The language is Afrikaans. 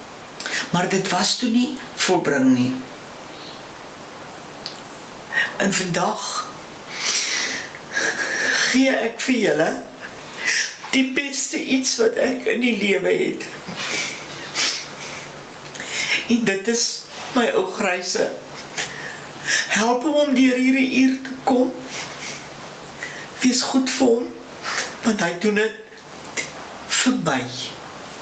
Maar dit was toe nie volbring nie. En vandag gee ek vir julle die beste iets wat ek in die lewe het. En dit is my ou gryse. Help hom om deur hierdie uur te kom. Wees goed vir hom want hy doen dit vir my